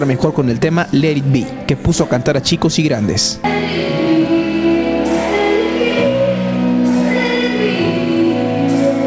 mejor con el tema Let It Be, que puso a cantar a chicos y grandes.